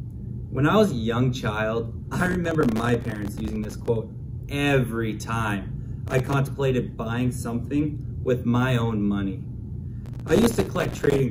When I was a young child, I remember my parents using this quote every time I contemplated buying something with my own money. I used to collect trading